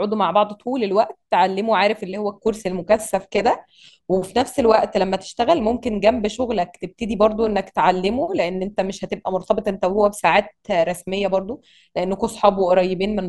تقعدوا مع بعض طول الوقت تعلمه عارف اللي هو الكورس المكثف كده وفي نفس الوقت لما تشتغل ممكن جنب شغلك تبتدي برضو انك تعلمه لان انت مش هتبقى مرتبط انت وهو بساعات رسمية برضو لانكوا صحاب وقريبين من